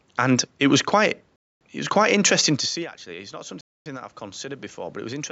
and it was quite it was quite interesting to see. Actually, it's not something that I've considered before, but it was interesting to see